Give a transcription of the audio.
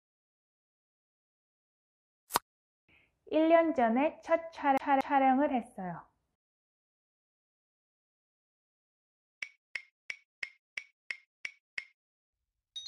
1년 전에 첫 촬영을 했어요.